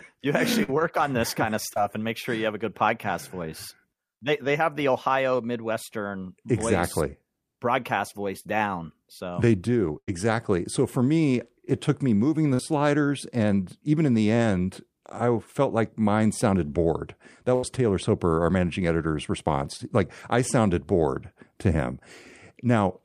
You actually work on this kind of stuff and make sure you have a good podcast voice. They they have the Ohio Midwestern exactly broadcast voice down. So they do exactly. So for me, it took me moving the sliders, and even in the end, I felt like mine sounded bored. That was Taylor Soper, our managing editor's response. Like I sounded bored to him. Now